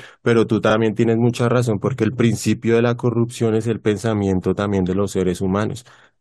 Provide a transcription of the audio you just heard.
pero tú también tienes mucha razón porque el principio de la corrupción es el pensamiento también de los seres humanos.